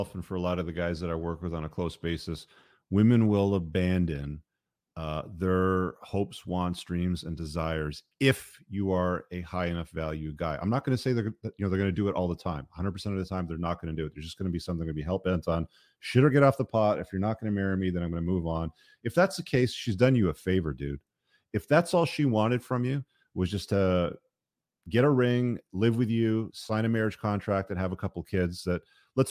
and for a lot of the guys that I work with on a close basis, women will abandon uh, their hopes, wants, dreams, and desires. If you are a high enough value guy, I'm not going to say they're you know they're going to do it all the time. 100 percent of the time, they're not going to do it. There's just going to be something to be hell bent on. Shit or get off the pot. If you're not going to marry me, then I'm going to move on. If that's the case, she's done you a favor, dude. If that's all she wanted from you was just to get a ring, live with you, sign a marriage contract, and have a couple kids, that let's